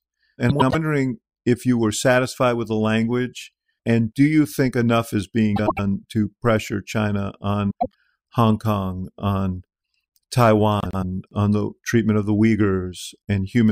And I'm wondering if you were satisfied with the language, and do you think enough is being done to pressure China on Hong Kong, on Taiwan, on the treatment of the Uyghurs and human